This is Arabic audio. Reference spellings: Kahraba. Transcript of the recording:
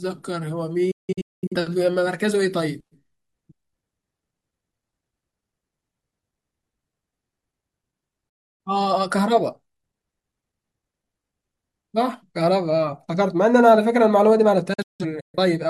متذكر هو مين مين طب مركزه ايه طيب اه اه كهربا صح كهربا اه افتكرت مع ان انا على فكره المعلومه دي ما عرفتهاش غير قريب